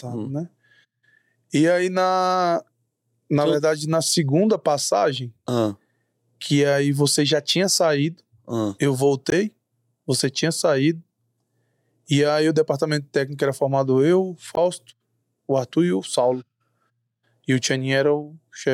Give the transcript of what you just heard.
uhum. né? E aí, na, na então verdade, na segunda passagem, ah. que aí você já tinha saído, ah. eu voltei, você tinha saído, e aí o departamento técnico era formado eu, o Fausto, o Arthur e o Saulo. E o Tianinho era o